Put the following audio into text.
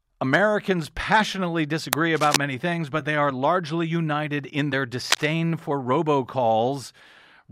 Americans passionately disagree about many things, but they are largely united in their disdain for robocalls,